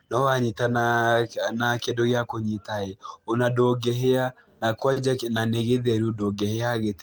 No wanyita na kĩndũ gĩa kũnyita ĩ ona ndũngĩhĩa na kwanja ona nĩ gĩtheru, ndũngĩhĩa gĩtirĩ